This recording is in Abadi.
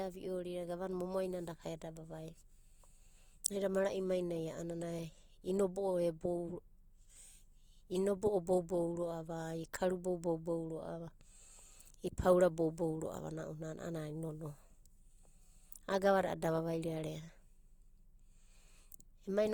vi'oridia gavana momo'ai nana daka eda vavaia. Naida mara'imainai a'ana inobo'o ebou, inobo'o boubou ro'ava ounanai a'ana ai nonoa. A'a gavada a'ada da vavairearea. Emai